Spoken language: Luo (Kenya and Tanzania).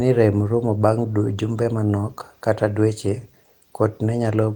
ni rem rumo bang' jumbe manok kata dweche ,kuot ne nyalo